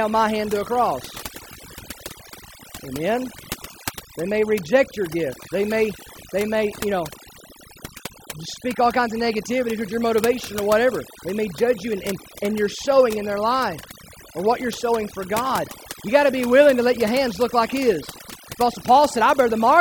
my hand to a cross. Amen. They may reject your gift. They may, they may, you know, just speak all kinds of negativity towards your motivation or whatever. They may judge you and, and, and you're sowing in their life or what you're sowing for God. You got to be willing to let your hands look like His. The Apostle Paul said, I bear the marks